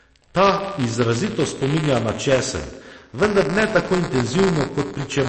Ta izrazito spominja na česen, vendar ne tako intenzivno kot pri